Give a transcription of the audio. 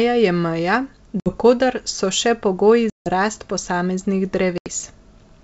je meja, koder so še pogoji rast posameznih dreves.